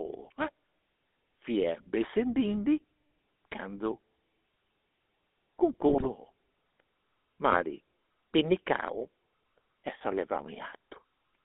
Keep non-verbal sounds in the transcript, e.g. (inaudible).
fia bessendindi, candu (hesitation) calincunu m'at pinnicau e sollevau in artu.